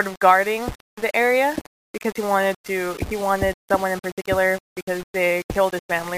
of guarding the area because he wanted to he wanted someone in particular because they killed his family